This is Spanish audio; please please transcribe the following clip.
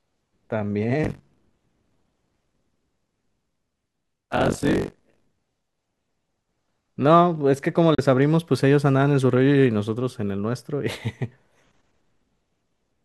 También. Ah, sí. No, es que como les abrimos, pues ellos andaban en su rollo y nosotros en el nuestro. y